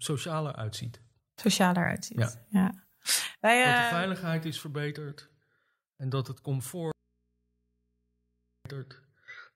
socialer uitziet. Socialer uitziet, ja. ja. Dat de eh, veiligheid is verbeterd. En dat het comfort verbeterd.